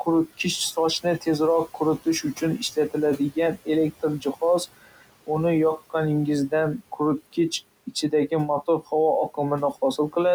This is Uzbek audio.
quritgich sochni tezroq quritish uchun ishlatiladigan elektr jihoz. Uni yoqqaningizda, quritgich ichidagi motor havo oqimini hosil qiladi